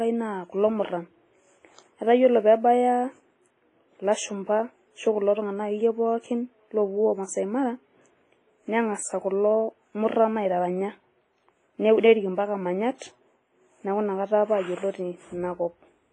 enkae naa kulo murran etaa ore pee ebaya ilashumpa ashu kulo tung`anak akeyie pookin oopuo Maasai Mara neng`asa kulo murran aitaranya , nerrik mpaka manyat niaku inakata paa yioloti ina kop.